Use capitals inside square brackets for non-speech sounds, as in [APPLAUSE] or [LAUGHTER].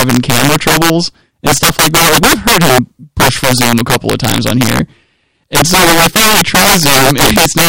having camera troubles and stuff like that. Like we've heard him push for Zoom a couple of times on here. And so when we finally try Zoom and [LAUGHS] he's not